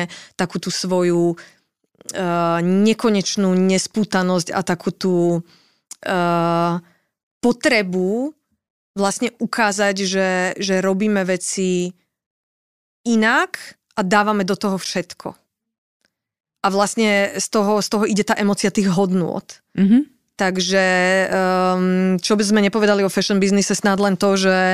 takú tú svoju uh, nekonečnú nespútanosť a takú tú uh, potrebu vlastne ukázať, že, že robíme veci inak a dávame do toho všetko. A vlastne z toho, z toho ide tá emocia tých hodnôt. Mm-hmm. Takže um, čo by sme nepovedali o fashion biznise, snad len to, že